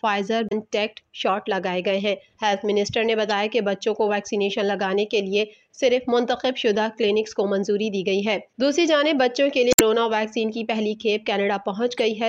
Pfizer one टेक्ट shot लगाए गए हैं हेल्थ मिनिस्टर ने बताया कि बच्चों को वैक्सीनेशन लगाने के लिए सिर्फ मुंतखब शुदा क्लिनिक्स को मंजूरी दी गई है दूसरी जाने बच्चों के कोरोना वैक्सीन की पहली खेप कैनेडा पहुंच गई है